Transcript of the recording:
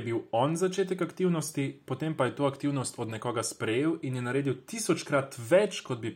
bil on začetek aktivnosti, potem pa je to aktivnost od nekoga sprejel in je naredil tisočkrat več, kot bi